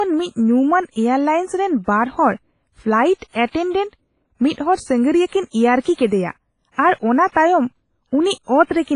ᱢᱤᱫ ᱧᱩᱢᱟᱱ ᱮᱨᱟᱞᱟᱭᱮᱱᱥ ᱨᱮᱱ ᱵᱟᱨ ᱦᱚᱲ ᱯᱷᱞᱟᱭᱤᱴ ᱮᱴᱮᱱᱰᱮᱱᱴ ᱢᱤᱫ ᱦᱚᱲ ᱥᱟᱸᱜᱷᱟᱹᱨᱤᱭᱟᱹ ᱠᱤᱱ ᱤᱭᱟᱹᱨᱠᱤ ᱠᱮᱫᱮᱭᱟ ᱟᱨ ᱚᱱᱟ ᱛᱟᱭᱚᱢ ᱩᱱᱤ ᱚᱛᱨᱮᱠᱤᱱ